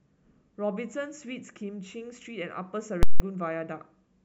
Robinson Suites Kim Cheng Street and Upper Serangoon Viaduct